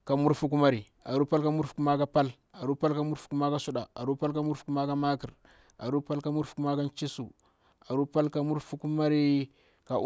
ka murfu kumari, aruu pal ka mmurfu kummari ka pal, aruu pal ka mmurfu kummari ka suɗa, aruu pal ka mmurfu kummari ka makr, aruu pal ka mmurfu kummari ka foar, aruu pal ka mmurfu kummari